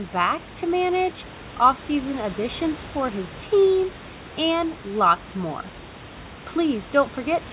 back to manage, off-season additions for his team, and lots more. Please don't forget